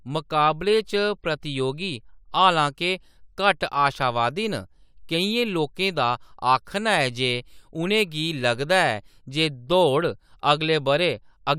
मकाबले च प्रतियोगी, हालां-के, घट्ट आशावादी न, केइयें लोकें दा आखना ऐ जे उʼनेंगी लगदा ऐ जे दौड़ अगले बʼरै